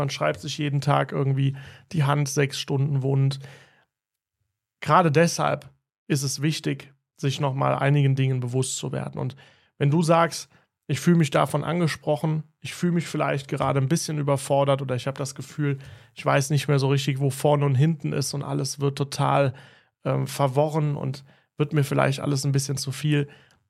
Man schreibt sich jeden Tag irgendwie die Hand sechs Stunden wund. Gerade deshalb ist es wichtig, sich nochmal einigen Dingen bewusst zu werden. Und wenn du sagst, ich fühle mich davon angesprochen, ich fühle mich vielleicht gerade ein bisschen überfordert oder ich habe das Gefühl, ich weiß nicht mehr so richtig, wo vorne und hinten ist und alles wird total äh, verworren und wird mir vielleicht alles ein bisschen zu viel,